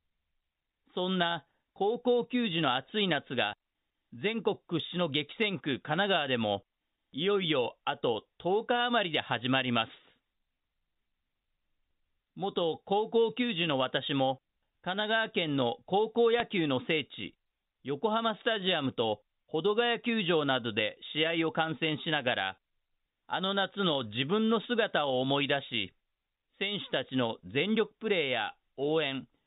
そんな高校球児の暑い夏が、全国屈指の激戦区神奈川でも、いよいよあと10日余りで始まります。元高校球児の私も、神奈川県の高校野球の聖地、横浜スタジアムと保土ヶ谷球場などで試合を観戦しながら、あの夏の自分の姿を思い出し、選手たちの全力プレーや応援、